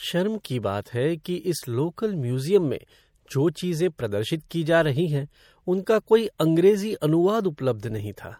शर्म की बात है कि इस लोकल म्यूज़ियम में जो चीजें प्रदर्शित की जा रही हैं उनका कोई अंग्रेज़ी अनुवाद उपलब्ध नहीं था।